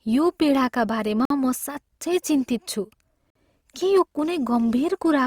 यो पीडाका बारेमा म साँच्चै चिन्तित छु। के यो कुनै गम्भीर कुरा